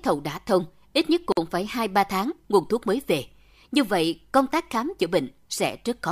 thầu đã thông, ít nhất cũng phải 2-3 tháng nguồn thuốc mới về. Như vậy, công tác khám chữa bệnh sẽ rất khó